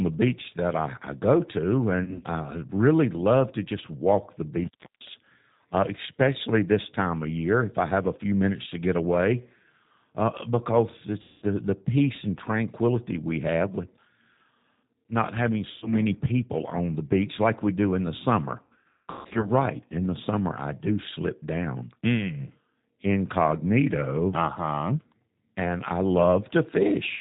the beach that I, I go to, and I really love to just walk the beaches, uh, especially this time of year if I have a few minutes to get away, uh, because it's the, the peace and tranquility we have with not having so many people on the beach like we do in the summer. Because you're right, in the summer I do slip down mm. incognito. Uh huh. And I love to fish.